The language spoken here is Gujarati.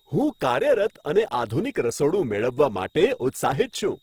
હું કાર્યરત અને આધુનિક રસોડું મેળવવા માટે ઉત્સાહિત છું.